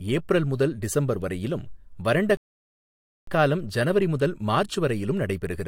April முதல் December வரையிலும், வறண்ட காலம் ஜனவரி முதல் மார்ச் வரையிலும் நடைபெறுகிறது.